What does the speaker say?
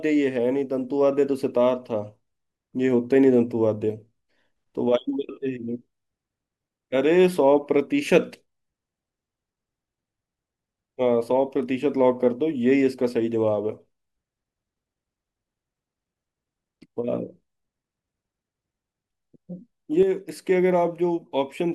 ये है नहीं तंतु वाद्य तो सितार था ये होता ही नहीं तंतु वाद्य तो भाई बोलते हैं, अरे सौ प्रतिशत हाँ सौ प्रतिशत लॉक कर दो यही इसका सही जवाब है पर ये इसके अगर आप जो ऑप्शन